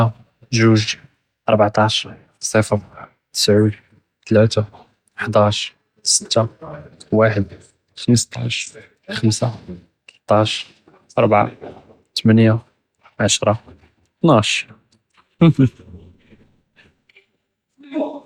ג'וג', ארבעטאש, צפר, תסעוד, תלאתה, חדאש, סתה, ואחד, חמסטאש, חמסה, תלטאש, רבעה, תמניה, עשרא, טנאש, האהא.